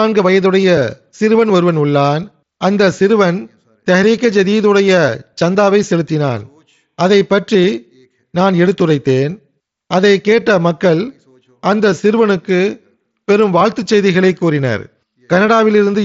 வயதுடைய சிறுவன் ஒருவன் உள்ளான் அந்த சிறுவன் தெஹரீக்க ஜதீதுடைய சந்தாவை செலுத்தினான் அதை பற்றி நான் எடுத்துரைத்தேன் அதை கேட்ட மக்கள் அந்த சிறுவனுக்கு பெரும் வாழ்த்துச் செய்திகளை கூறினர் கனடாவிலிருந்து